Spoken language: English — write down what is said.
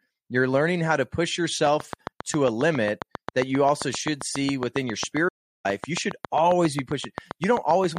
You're learning how to push yourself to a limit that you also should see within your spiritual life. You should always be pushing. You don't always